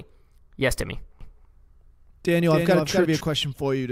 Yes, Timmy. Daniel, I've got a trivia question for you to